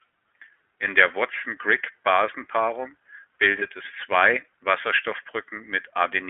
In der Watson-Crick-Basenpaarung bildet es zwei Wasserstoffbrücken mit Adenin.